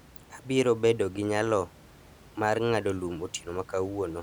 Abiro bedo gi nyalo mar ng'ado lum otieno ma kawuono